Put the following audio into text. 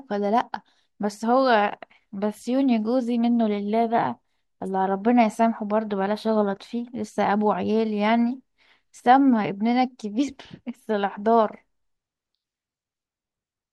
ولا لا بس هو بس يوني جوزي منه لله بقى الله ربنا يسامحه برضه بلاش اغلط فيه لسه ابو عيال يعني سمى ابننا الكبير الاحضار